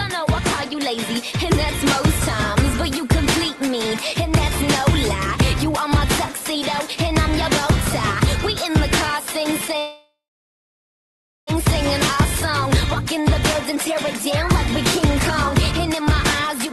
I know I call you lazy And that's most times But you complete me And that's no lie You are my tuxedo And I'm your bow tie We in the car sing, sing, singing our song Walk in the building, tear it down like we King Kong And in my eyes you